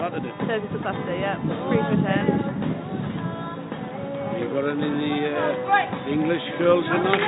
Saturday? Thursday to Saturday, yeah. It's free to attend we got any of the uh, English girls in that,